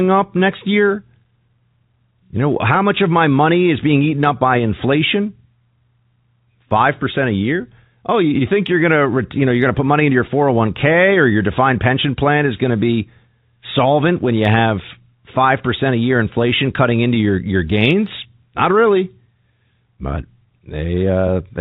up next year? You know, how much of my money is being eaten up by inflation? 5% a year? oh, you think you're going to, you know, you're going to put money into your 401k or your defined pension plan is going to be solvent when you have 5% a year inflation cutting into your, your gains? Not really. But they, uh, they